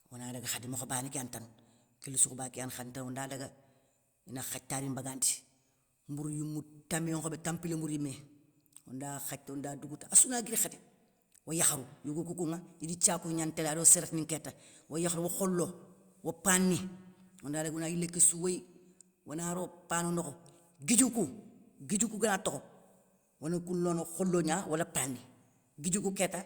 Onada khadi, mokho bané ké yani tane, guili sokhoba ké yani khadi tane ona khathitadé mbagandi, mbourou yimou tamiyé khobéné, tampilé mbouryimé, onda khathité onda dougouta assouna guiri khadi, o yakharou yougoukoukou nŋa, idi thiakou gna ntélé ado sérétini nkéta. oyakharou o kholo, o pane ni, onda daga ona yilé, késsou woyi, ona ro panou nokho, guidjou kou guidjou kou gana tokho, ona koulono kholo gna wala pane ni, guidjou kou kéta,